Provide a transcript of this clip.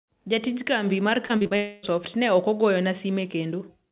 jatij kambi mar kambi microsoft ne okogoyona sime kendo